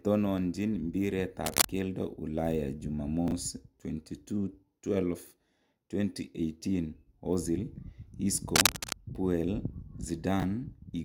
Netononjin mbiiret ab keldo Ulaya Jumamosi 22.12.2018:Ozil, Isco, Puel, Zidane,